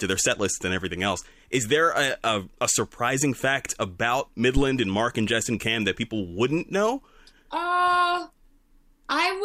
to their set lists and everything else. Is there a, a, a, surprising fact about Midland and Mark and Jess and Cam that people wouldn't know? Uh, I